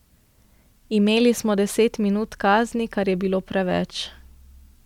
Imeli smo deset minut kazni, kar je bilo preveč.